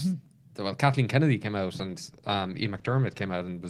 Mm-hmm. Well, Kathleen Kennedy came out and um, Ian McDiarmid came out and was